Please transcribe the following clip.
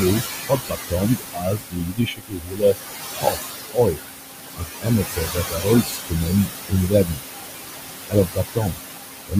Toole, hat betont, als die jiddische Gehille hofft euch, als Emetze wird er rauskommen und reden. Er hat betont,